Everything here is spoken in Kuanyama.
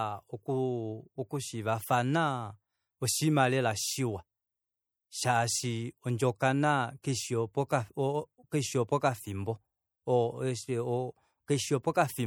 oku okushiivafana oshiima lela shiwa shaashi odjokana kaifi yopakafimbo o- o- kaifi yopakafimbo